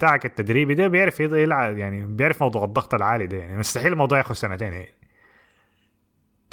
بتاعك التدريبي ده بيعرف يلعب يعني بيعرف موضوع الضغط العالي ده يعني مستحيل الموضوع ياخذ سنتين يعني